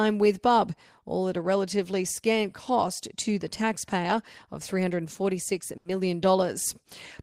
with Bub, all at a relatively scant cost to the taxpayer of $346 million.